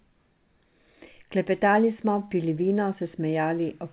Klepetali smo, pili vino, se smejali,